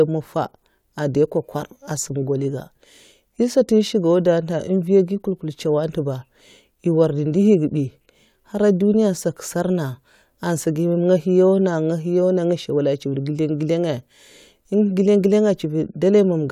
mafa'èh dey kwokwar'a sam gwoli ga' nyèta sata an'shikga auda uhm nviyagi nkwul'nkwul cèw' nteba iwar ndihi ga' bi' nhar duniya'an sa nkisar na' ansagi meme nga nhiyau na' nga nhiyau na 'nga nshawalè. ncivèd ngizlèn ngizlèng nga ngizlen gizlen nga chived'dèlè mamga